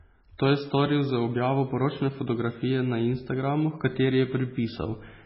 To je storil z objavo poročne fotografije na Instagramu, h kateri je pripisal: